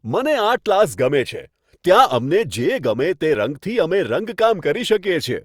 મને art class ગમે છે. ત્યાં અમને જે ગમે તે રંગથી અમે રંગકામ કરી શકીએ છીએ.